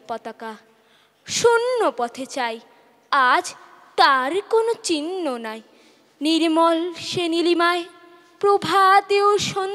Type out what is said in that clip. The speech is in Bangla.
পতাকা শূন্য পথে চাই আজ তার কোনো চিহ্ন নাই নির্মল সে নীলিমায় প্রভাতেও